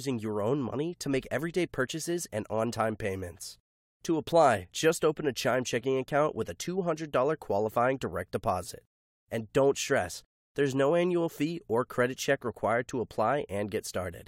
using your own money to make everyday purchases and on time payments. To apply, just open a Chime checking account with a $200 qualifying direct deposit. And don't stress, there's no annual fee or credit check required to apply and get started.